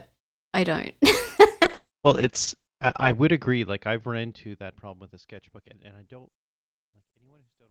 I don't. well, it's I would agree. Like I've run into that problem with a sketchbook, and, and I don't like anyone who's done